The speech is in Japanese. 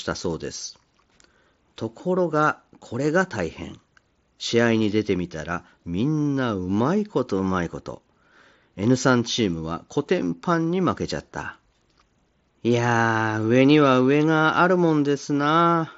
たそうです。ところがこれが大変。試合に出てみたらみんなうまいことうまいこと。N3 チームはコテンパンに負けちゃった。いやー、上には上があるもんですな。